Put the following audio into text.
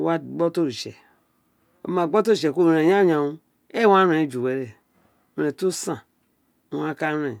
wa gbo ft britse o ma gbo ti oritse kuro un yannyanın eè wa ren ju were uren tosan aunt o wa ká rèn.